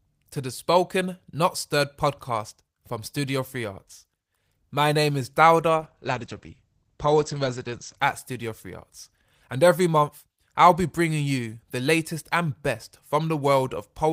to the Spoken Not Stirred podcast from Studio 3 Arts. My name is Dauda Ladejobi, poet in residence at Studio 3 Arts, and every month I'll be bringing you the latest and best from the world of